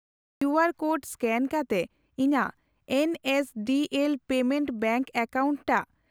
Q R code scan ᱠᱟᱛᱮ ᱤᱧᱟᱜ NSDL payments bank account ᱴᱟᱜ